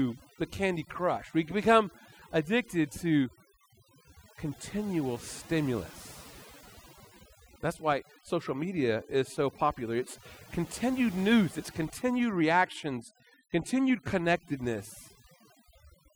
the Candy Crush. We become addicted to continual stimulus. That's why social media is so popular. It's continued news, it's continued reactions, continued connectedness.